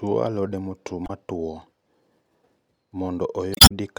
Tue alode motuo go mondo oudi kata ocham gi ndalo maonge